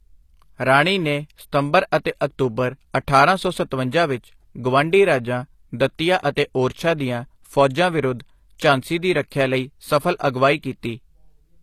ਰਾਣੀ ਨੇ ਸਤੰਬਰ ਅਤੇ ਅਕਤੂਬਰ ਅਠਾਰਾਂ ਸੌ ਸਤਵੰਜਾ ਵਿੱਚ ਗੁਆਂਢੀ ਰਾਜਾਂ ਦਤੀਆ ਅਤੇ ਓਰਛਾ ਦੀਆਂ ਫ਼ੌਜਾਂ ਵਿਰੁੱਧ ਝਾਂਸੀ ਦੀ ਰੱਖਿਆ ਲਈ ਸਫ਼ਲ ਅਗਵਾਈ ਕੀਤੀ।